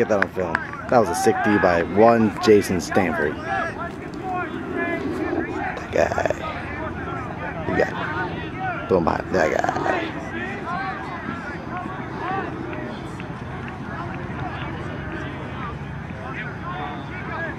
get that on film. That was a sick D by one Jason Stanford. That guy. You got boom behind that guy.